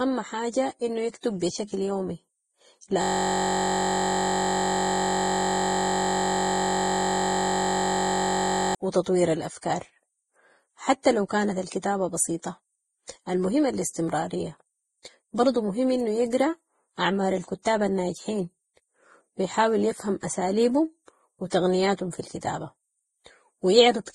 حاجة انو يكتب بشكل يومي، لانهو وتطوير الأفكار. حتى لو كانت الكتابة بسيطة المهم الاستمرارية. برضو مهم انهو يقرا أعمال الكتاب الناجحين ويحاول يفهم أساليبم وتقنياتم في الكتابة، ويعرض